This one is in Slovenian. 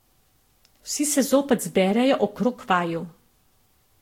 Vsi se zopet zberejo okrog vaju.